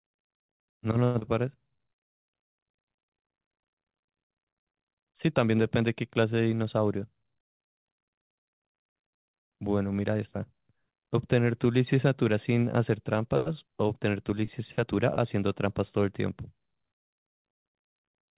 ¿No, no parece? Sí, también depende qué clase de dinosaurio. Bueno, mira esta. Obtener tu licenciatura sin hacer trampas o obtener tu licenciatura haciendo trampas todo el tiempo.